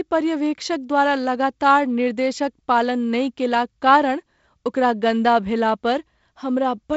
पर्यवेक्षक द्वारा लगातार निर्देशक पालन नहि कएलाक कारण ओकरा गन्दा भेला पर हमरा